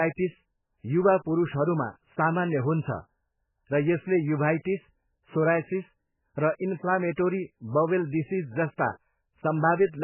युवा पुरुषहरूमा सामान्य हुन्छ र यसले युभाइटिस, सोरायसिस र इन्फ्लामेटोरी बवेल डिजिस जस्ता सम्भावित